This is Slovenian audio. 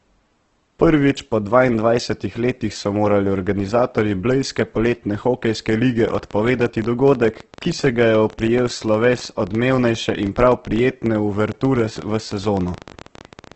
Prvič po dvaindvajsetih letih so morali organizatorji blejske poletne hokejske lige odpovedati dogodek, ki se ga je oprijel sloves odmevnejše in prav prijetne uverture v sezono.